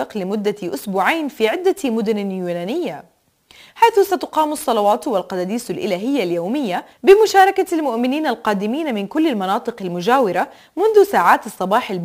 لمدة أسبوعين في عدة مدن يونانية حيث ستقام الصلوات والقداديس الإلهية اليومية بمشاركة المؤمنين القادمين من كل المناطق المجاورة منذ ساعات الصباح